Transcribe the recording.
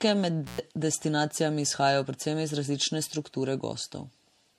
med destinacijami izhajajo predvsem iz različne strukture gostov.